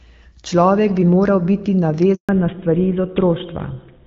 Človek bi moral biti navezan na stvari iz otroštva.